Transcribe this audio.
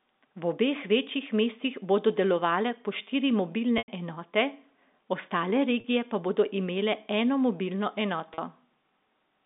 V obeh večjih mestih bodo delovale po štiri mobilne enote, ostale regije pa bodo imele eno mobilno enoto.